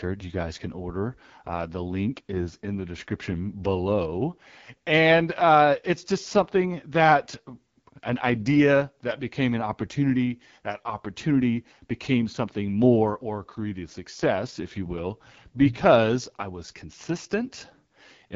shirt you guys can order. Uh, the link is in the description below. And uh, it's just something that an idea that became an opportunity, that opportunity became something more or created success, if you will, because I was consistent in